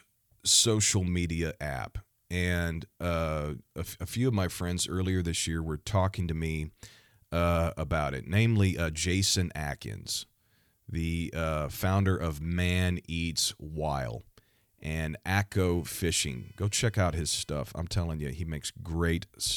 social media app, and uh, a, f- a few of my friends earlier this year were talking to me uh, about it, namely uh, Jason Atkins the uh, founder of Man Eats Wild and Acco Fishing. Go check out his stuff. I'm telling you, he makes great